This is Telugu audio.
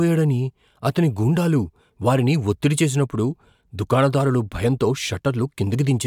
చనిపోయాడని అతని గూండాలు వారిని ఒత్తిడి చేసినప్పుడు దుకాణదారులు భయంతో షట్టర్లు కిందికి